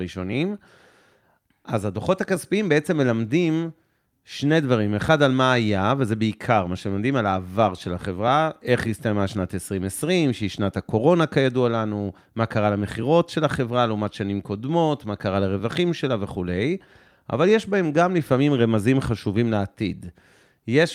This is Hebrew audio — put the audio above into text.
הראשונים. אז הדוחות הכספיים בעצם מלמדים שני דברים, אחד על מה היה, וזה בעיקר מה שלומדים על העבר של החברה, איך הסתיימה שנת 2020, שהיא שנת הקורונה כידוע לנו, מה קרה למכירות של החברה לעומת שנים קודמות, מה קרה לרווחים שלה וכולי, אבל יש בהם גם לפעמים רמזים חשובים לעתיד. יש